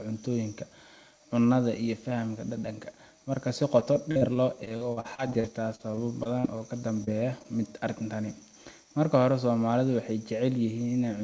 cuntooyinka cunada iyo fahamka dadanka, marka si qooto deer loo eego waxaa jirta sababo badan oo kadambeya arintani, marka hore somalida waxeey jecel yihiin in